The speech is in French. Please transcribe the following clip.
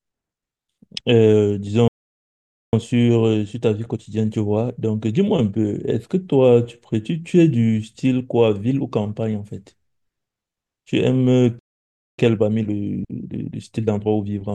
euh, disons sur, euh, sur ta vie quotidienne, tu vois. Donc euh, dis-moi un peu, est-ce que toi, tu, pré- tu, tu es du style quoi, ville ou campagne en fait? Tu aimes euh, quel parmi le, le- le style d'endroit où vivre en